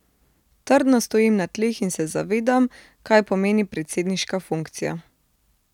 Trdno stojim na tleh in se zavedam, kaj pomeni predsedniška funkcija.